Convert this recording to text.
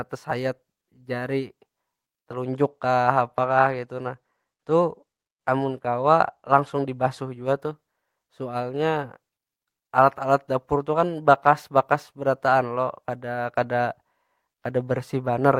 tesayat jari telunjuk kah apa kah. Amun kawa langsung dibasuh jua tuh. Soalnya alat- alat dapur tu kan bakas- bakas berataan lo. Kada- kada- kada bersih banar